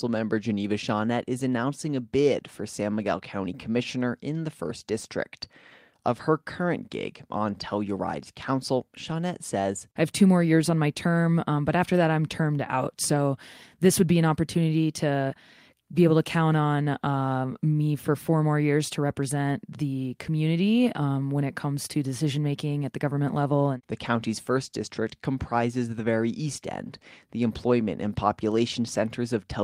member Geneva Shaunette is announcing a bid for San Miguel County Commissioner in the 1st District. Of her current gig on Telluride's council, Shaunette says, I have two more years on my term, um, but after that, I'm termed out. So this would be an opportunity to be able to count on um, me for four more years to represent the community um, when it comes to decision making at the government level. The county's first district comprises the very East End, the employment and population centers of